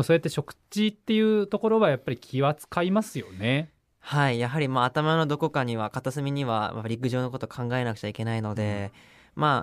そうやって食事っていうところはやっぱり気は使いますよねはい、やはりまあ頭のどこかには片隅にはまあ、陸上のこと考えなくちゃいけないので、うん、ま